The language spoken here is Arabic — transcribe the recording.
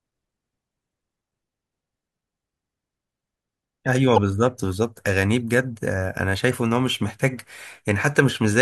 ايوه بالظبط بالظبط اغانيه بجد آه، انا شايفه ان هو مش محتاج يعني حتى مش مش زي